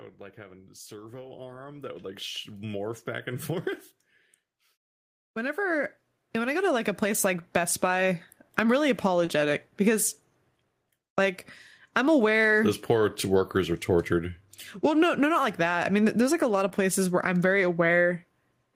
would like have a servo arm that would like sh- morph back and forth? Whenever when I go to like a place like Best Buy, I'm really apologetic because like I'm aware those poor workers are tortured. Well, no, no, not like that. I mean, there's like a lot of places where I'm very aware